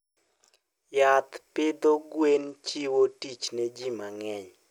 Yath pidho gwen chiwo tich ne ji mang'eny.